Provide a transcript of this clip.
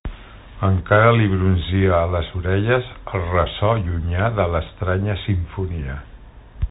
Encara li brunzia a les orelles el ressò llunyà de l'estranya simfonia.